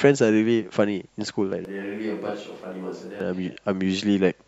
friends are little bit funny in school like they're really a bunch of funny ones and then I'm I'm usually like